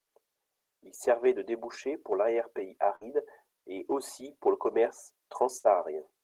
Ils servaient de débouchés pour l'arrière-pays aride et aussi pour le commerce transsaharien.